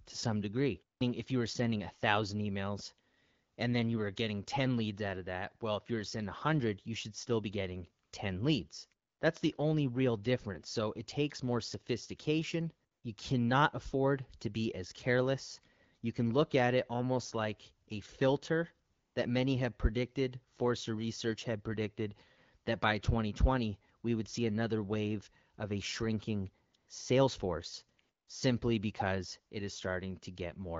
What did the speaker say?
to some degree. If you were sending a thousand emails and then you were getting 10 leads out of that, well, if you're to send 100, you should still be getting 10 leads. That's the only real difference. So it takes more sophistication. You cannot afford to be as careless. You can look at it almost like a filter that many have predicted, Forrester Research had predicted that by 2020, we would see another wave of a shrinking sales force simply because it is starting to get more